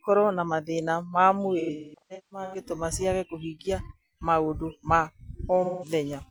ikorũo na mathĩna ma mwĩrĩ marĩa mangĩtũma ciage kũhingia maũndũ ma o mũthenya,